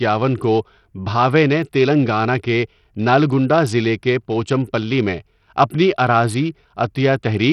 اکیاون کو، بھاوے نے تلنگانہ کےنلگنڈہ ضلع کے پوچمپلی میں اپنی اراضی عطیہ تحریک،